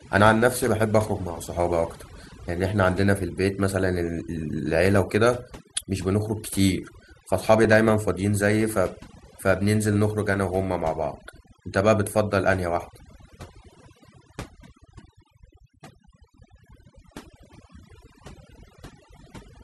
انا عن نفسي بحب اخرج مع صحابي اكتر لان احنا عندنا في البيت مثلا ال- ال- العيلة وكده مش بنخرج كتير فاصحابي دايما فاضيين زيي ف... فبننزل نخرج انا وهم مع بعض انت بقى بتفضل انهي واحدة